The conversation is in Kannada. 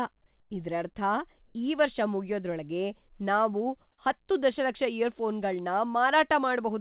ಇದ್ರರ್ಥ ಈ ವರ್ಷ ಮುಗ್ಯೋದ್ರೊಳಗೆ ನಾವು ೧೦ ದಶಲಕ್ಷ ಇಯರ್ಫೋನ್‌ಗಳ್ನ ಮಾರಾಟ ಮಾಡ್ಬಹುದು